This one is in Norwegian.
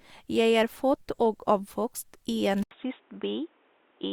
Jeg er født og oppvokst i en by i